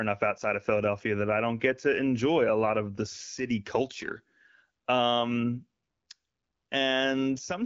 enough outside of Philadelphia that I don't get to enjoy a lot of the city culture. Um, and